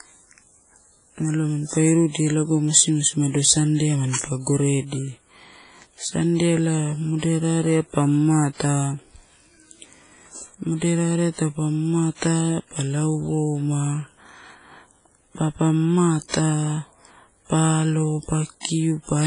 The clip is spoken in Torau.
nalo manpa irudia mosimosi umado sandeai manpa goreidia. Sandea ela moderate ai manpa mamata, moderea taupa mamata pa lauouma, papa mamata pa alo pa kikiu, pa